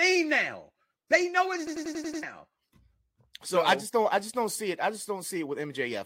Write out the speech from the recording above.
name now. They know his now. So, I just don't I just don't see it. I just don't see it with MJF